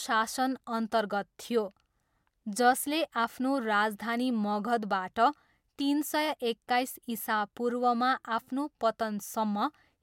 शासनअन्तर्गत थियो जसले आफ्नो राजधानी मगधबाट तिन सय एक्काइस इसापूर्वमा आफ्नो पतनसम्म